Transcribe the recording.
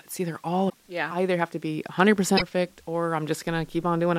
it's either all Yeah. I either have to be 100% perfect or I'm just going to keep on doing what